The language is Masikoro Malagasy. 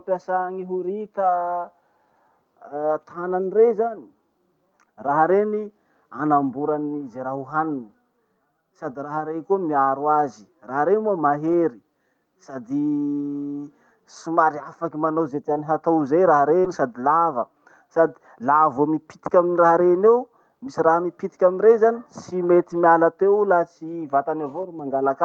fampiasà gny horita tanany rey zany: raha reny anamborany ze raha hohaniny sady raha rey koa miaro azy. Raha rey moa mahery sady somary afaky manao ze teany hatao zay raha reny sady lava. Sady laha vo mipitiky amy raha reny eo, misy raha mipitiky amy rey zany, tsy mety miala teo io laha tsy vatatenany avao ro mangalaky